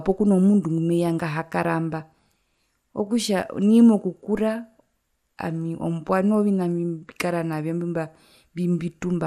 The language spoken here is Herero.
poo kunomundu ngumeya ngehakaramba okutja nai mokukura ami ombua noho ovina mbikara navyo mbimbitumba